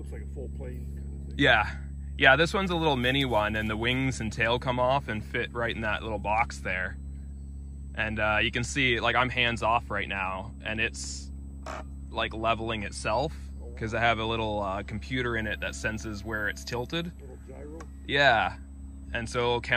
looks like a full plane kind of thing. Yeah. Yeah, this one's a little mini one, and the wings and tail come off and fit right in that little box there. And uh, you can see, like, I'm hands off right now, and it's like leveling itself because I have a little uh, computer in it that senses where it's tilted. Yeah, and so it'll